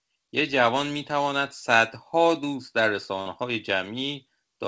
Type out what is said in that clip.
یک جوان میتواند صدها دوست در رسانههای جمعی